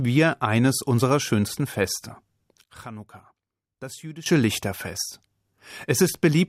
wir eines unserer schönsten Feste: Chanukka, das jüdische Lichterfest. Es ist beliebt